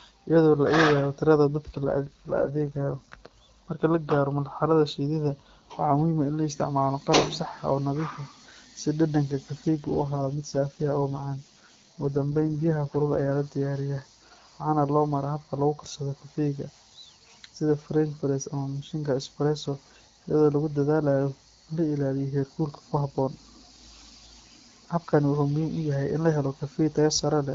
iyadoo la eegayo tirada dadka la adeegayo. Marka la gaaro marxaladda shiididda, waxaa muhiim ah in la isticmaalo qalab sax ah oo nadiif ah si dhadhanka kafeygu u ahaado mid saafi ah oo macaan. Ugu dambayn, biyaha kulul ayaa la diyaariyaa, waxaana loo maraa habka lagu karsado kafeyga sida French press ama mashiinka espresso iyadoo lagu dadaalayo in la ilaaliyo heerkulka ku habboon. Habkani wuxuu muhiim u yahay in la helo kafey tayo sare leh